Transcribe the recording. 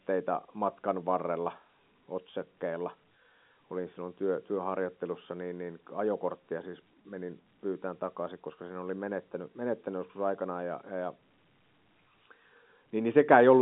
hidasteita matkan varrella otsekkeilla. Olin silloin työ, työharjoittelussa, niin, niin ajokorttia siis menin pyytään takaisin, koska sen oli menettänyt, menettänyt joskus aikanaan ja, ja niin, niin sekään ei